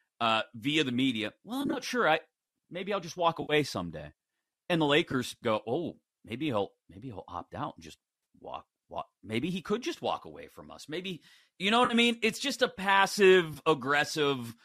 uh, via the media, well, I'm not sure. I Maybe I'll just walk away someday. And the Lakers go, oh, maybe he'll maybe he'll opt out and just walk walk maybe he could just walk away from us maybe you know what mean it's just a passive aggressive